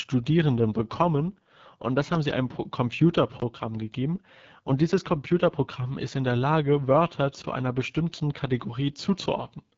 Studierenden bekommen. Und das haben sie einem Pro Computerprogramm gegeben. Und dieses Computerprogramm ist in der Lage, Wörter zu einer bestimmten Kategorie zuzuordnen.